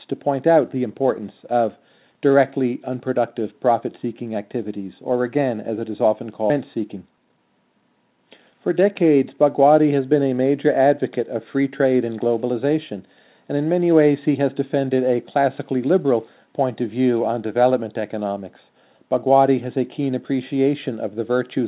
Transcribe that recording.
to point out the importance of directly unproductive profit seeking activities, or again, as it is often called, rent seeking. For decades, Bhagwati has been a major advocate of free trade and globalization, and in many ways he has defended a classically liberal point of view on development economics. Bhagwati has a keen appreciation of the virtues